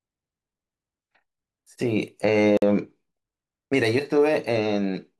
Sí, eh, Mira, yo estuve en